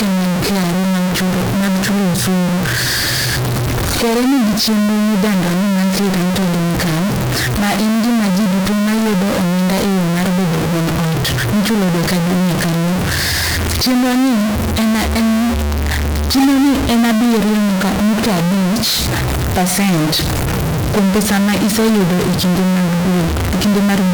mag KRA mag mag chulo osuru. KRA ni gi chenro ma idendo ni Monthly Rental Income ma en gima ji duto ma yudo omenda e yo mar bedo wuon ot ma ichulo dwe ka dwe nyaka lu. Chenro ni en en chenro ni en abiriyo nukta abich percent kuom pesa ma iseyudo e kinde mag dwe, e kinde mar